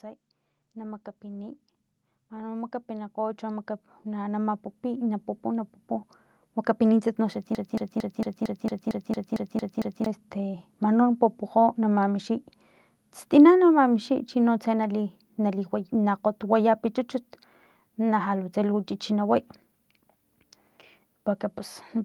na makapiniy man no na makapinikgoy cho na na mapuliy na pupu na pupu makapinitats tina este man no na pupukgo na mamixiy stian na mamixiy chini tse nali naliway na kgotwayapi chuchut na lhalu tse lu chichi na way porque pus na